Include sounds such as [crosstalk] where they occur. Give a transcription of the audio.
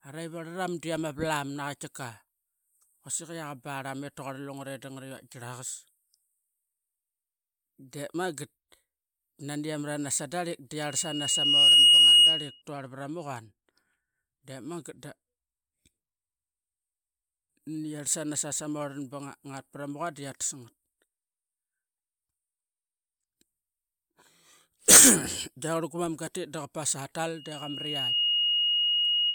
Ara qiveratitnam de ama valam naqatika, quasik iyak ama baram taquar lungra edanga lungra daraqas. Dep manget dan de maranas sadarik dia rasanas samoran ba angat dari tuar vara maquan. Dep manget da [hesitation] nani iya tasanas sama oran bangat prama dia quan. [noise] Dia loko ama mgati dia tasngat dequt gunam gat tit daqa pas aa tal de qamariat